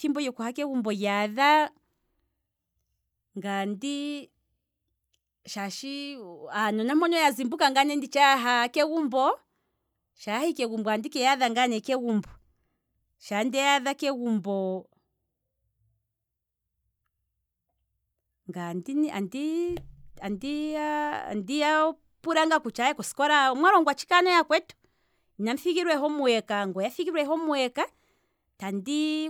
ethimbo lyokuha kegumbo lyaadha, ngaye andi, aanona, shaashi anona mpono yazimbuka ngaa nditshi yaha kegumbo, sha yahi kegumbo andi ke yaadha ngaa ne kegumbo, shaa nde yaadha kegumbo ngaye andi andi andi ya pula ngaa kosikola omwa longwa tshike yakwetu, nge oya thigilwa ee homework ngaye